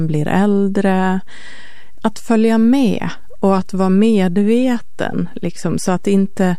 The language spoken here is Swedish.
blir äldre. Att följa med och att vara medveten, liksom, så att inte